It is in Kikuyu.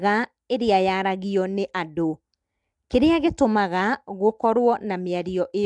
ĩrĩa yaragio nĩ andũ. Kĩrĩa gĩtũmaga gũkorwo na mĩario